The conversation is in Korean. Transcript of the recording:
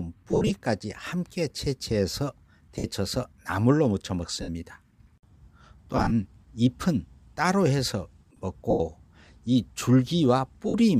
뿌리까지 함께 채취해서 데쳐서 나물로 무쳐 먹습니다. 또한 잎은 따로 해서 먹고 이 줄기와 뿌리만